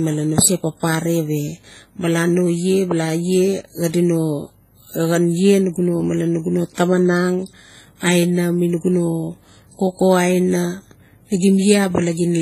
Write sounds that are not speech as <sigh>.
male papare we bala no ie xadi no <hesitation> xhan ie nugu no tamanang aina mi nugu no koko aina nigim ie abala gim